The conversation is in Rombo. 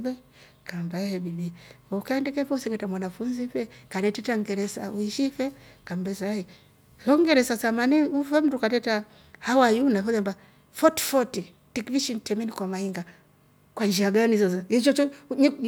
akaamba he bibi okaindika kanetreta kingeresa uishi ife kammbesa ehe nlo kingeresa samani mndu akatreta "how are you" nafe uliamba foti foti tikirishi temediko mainga kwa njia gani sasa, nchoocho ni kujibu